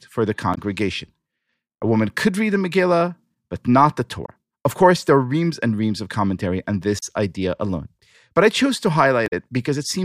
for the congregation. A woman could read the Megillah, but not the Torah. Of course, there are reams and reams of commentary on this idea alone. But I chose to highlight it because it seems